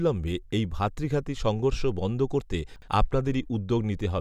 অবিলম্বে এই ভ্রাতৃঘাতী সংঘর্ষ বন্ধ করতে আপনাদেরই উদ্যোগ নিতে